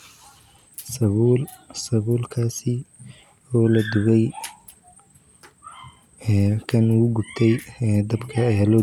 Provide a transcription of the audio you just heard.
sabul, sabulkaasi oo ladubay kan wuu gubtay ee dabka aya loo